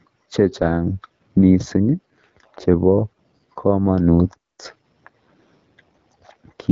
chechang missing chebo komonut,